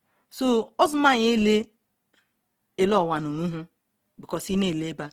so ozi mma yen la ela owa nu nuh because inne laba